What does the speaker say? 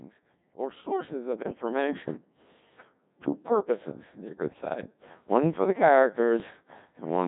or sources of information. Two purposes, you could say one for the characters and one